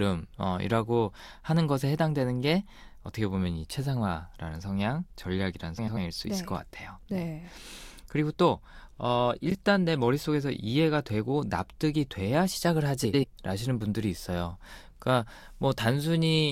게으름이라고 어, 하는 것에 해당되는 게 어떻게 보면 이 최상화라는 성향, 전략이라는 성향일 수 네. 있을 것 같아요. 네. 네. 그리고 또 어, 일단 내 머릿속에서 이해가 되고 납득이 돼야 시작을 하지 라시는 분들이 있어요. 그러니까 뭐 단순히